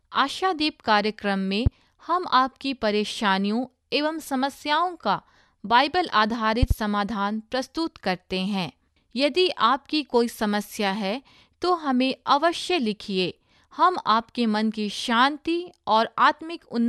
आशा दीप कार्यक्रम में हम आपकी परेशानियों एवं समस्याओं का बाइबल आधारित समाधान प्रस्तुत करते हैं यदि आपकी कोई समस्या है तो हमें अवश्य लिखिए हम आपके मन की शांति और आत्मिक